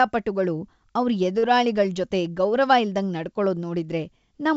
ಕ್ರೀಡಾಪಟುಗಳು ಅವ್ರ್ ಎದುರಾಳಿಗಳ್ ಜೊತೆ ಗೌರವ ಇಲ್ದಂಗ್‌ ನಡ್ಕೊಳದ್‌ ನೋಡಿದ್ರೆ ನಮ್‌